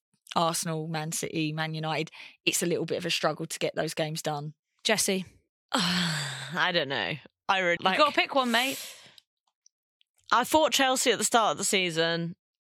Arsenal, Man City, Man United, it's a little bit of a struggle to get those games done. Jesse, I don't know. I really Like, you got to pick one, mate. I thought Chelsea at the start of the season.